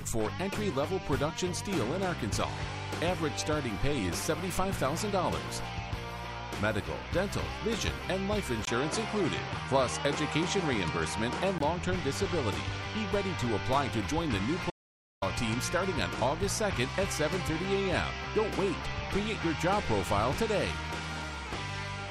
for entry level production steel in Arkansas. Average starting pay is $75,000 medical, dental, vision, and life insurance included, plus education reimbursement and long-term disability. Be ready to apply to join the Newport, team starting on August 2nd at 7.30 a.m. Don't wait. Create your job profile today.